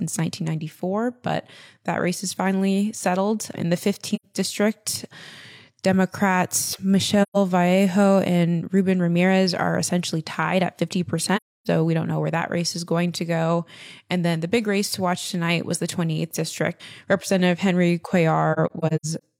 since 1994, but that race is finally settled in the 15th district. Democrats Michelle Vallejo and Ruben Ramirez are essentially tied at 50%. So we don't know where that race is going to go. And then the big race to watch tonight was the 28th district. Representative Henry Cuellar was